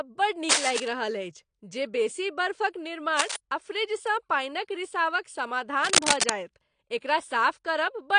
बड़ नीक लागि रहल अछि जे बड़ बेसी बर्फक निर्माण आ फ्रिजसँ पानिक रिसावक समाधान भऽ जायत, एकरा साफ करब बड़